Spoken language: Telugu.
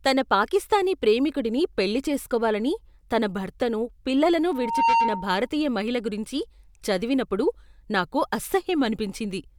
తన పాకిస్తానీ ప్రేమికుడిని పెళ్ళి చేసుకోవాలని తన భర్తను, పిల్లలను విడిచిపెట్టిన భారతీయ మహిళ గురించి చదివినప్పుడు నాకు అసహ్యమనిపించింది.